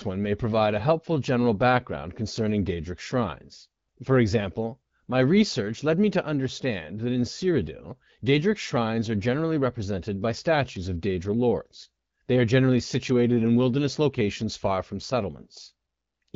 one may provide a helpful general background concerning Daedric shrines. For example, my research led me to understand that in Cyrodiil, Daedric shrines are generally represented by statues of Daedra lords. They are generally situated in wilderness locations far from settlements.